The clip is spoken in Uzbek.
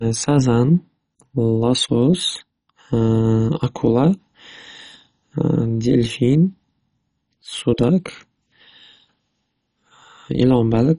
Sazan, lasos akula, delfin, sudak, ilon baliq